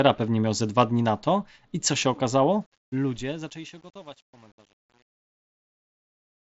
pewnie miał ze dwa dni na to. I co się okazało? Ludzie zaczęli się gotować w komentarzach, ponieważ to nie była Magda, do której się